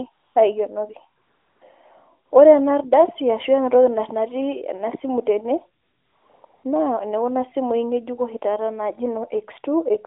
aikenoki. Ore enardasi ashu enatoki natii enasimu tene, naa enekuna simui ng'ejuko oshi taata naji no X2,X20.